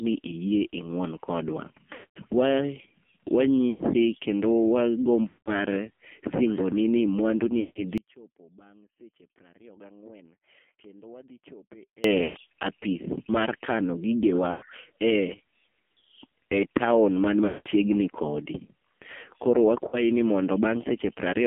ni iyie ing'uon kodwa. Wanyise kendo wagombo mar singoni ni mwandunini dhi e apis mar kano gigewa e town man machiegni kodi. Koro wakwayi ni mondo bang' seche pariyo